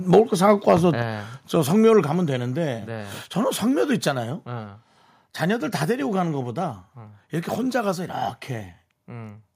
먹을 거 사갖고 와서 네. 저 성묘를 가면 되는데 네. 저는 성묘도 있잖아요. 네. 자녀들 다 데리고 가는 것보다 음. 이렇게 혼자 가서 이렇게 음.